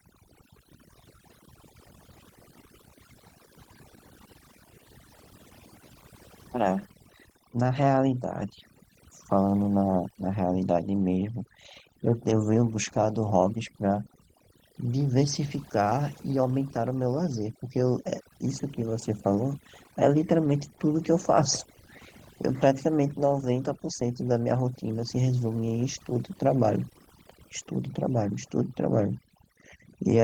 a parar. Na realidade, falando na, na realidade mesmo, eu, eu venho buscado hobbies diversificar e aumentar o meu lazer, porque eu- é, isso que você falou é literalmente tudo que eu faço. Eu praticamente 90% da minha rotina se resume em estudo e trabalho. Estudo e trabalho, estudo e trabalho. E